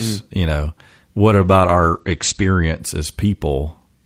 Mm. You know, what about our experience as people